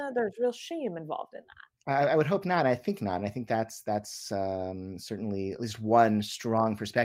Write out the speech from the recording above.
that there's real shame involved in that. I, I, would hope not. I think not. And I think that's that's um, certainly at least one strong perspective